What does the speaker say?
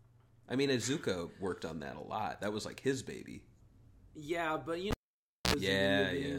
I mean, Iizuka worked on that a lot. That was like his baby. Yeah, but you Yeah, yeah,